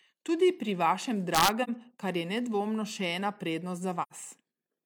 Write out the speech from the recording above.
Tudi pri vašem dragem, kar je nedvomno še ena prednost za vas.